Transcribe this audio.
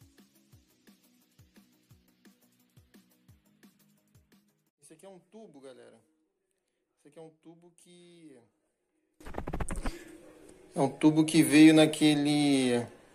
Esse aqui é um tubo, galera. Esse aqui é um tubo que... É um tubo que veio naquele...